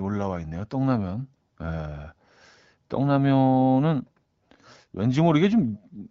올라와 있네요. 떡라면. 에, 예. 떡라면은 왠지 모르게 좀그좀